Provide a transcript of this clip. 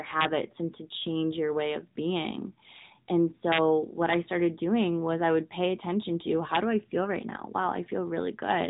habits and to change your way of being. And so, what I started doing was I would pay attention to how do I feel right now? Wow, I feel really good.